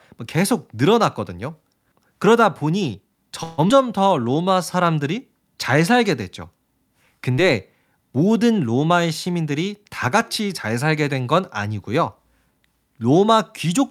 뭐 계속 늘어났거든요. 그러다 보니 점점 더 로마 사람들이 잘 살게 됐죠. 근데 모든 로마의 시민들이 다 같이 잘 살게 된 건 아니고요. 로마 귀족들의